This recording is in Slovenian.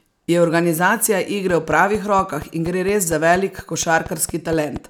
Je organizacija igre v pravih rokah in gre res za velik košarkarski talent?